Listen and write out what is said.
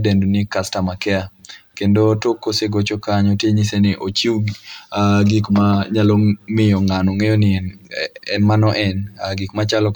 idendo ni customer care. Kendo tok kosegocho kanyo ting'ise ni ochiw gik ma nyalo miyo ng'ano ng'eyo ni en mano en. Gima chalo